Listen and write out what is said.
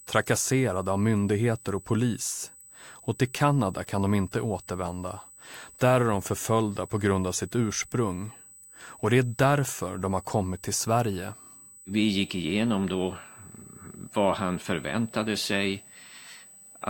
trakasserade av myndigheter och polis. Och till Kanada kan de inte återvända. Där är de förföljda på grund av sitt ursprung. Och det är därför de har kommit till Sverige. Vi gick igenom då vad han förväntade sig,